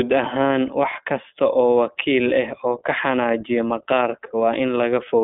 ahaan, wax kasta oo wakiil ah oo ka xanaajiya maqaarka waa in laga